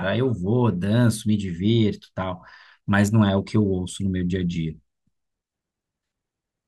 eu vou, danço, me divirto, tal, mas não é o que eu ouço no meu dia a dia.